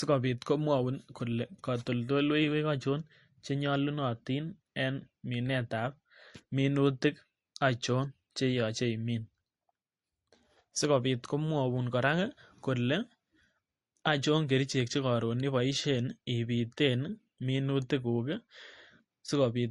skopit komwoun kole kotoltoiwek ochon chenyolunotin en minet ab minutik ochon cheyoche imin sikopit komwoun koraa kii kole ochon kerichek chekorun iboishen ipiten minutik kuu kii sikobit